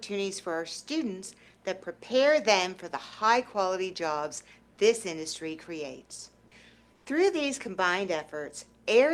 opportunities for our students that prepare them for the high quality jobs this industry creates. Through these combined efforts,